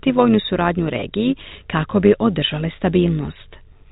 vojnu suradnju regiji kako bi održale stabilnost.